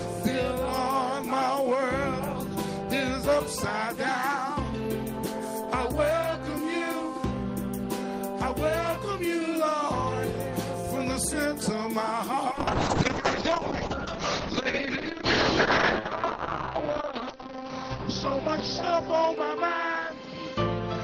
Still on my world is upside down. I welcome you. I welcome you, Lord, from the center of my heart. Y'all gotta help me, late in the middle. got stuff on my mind.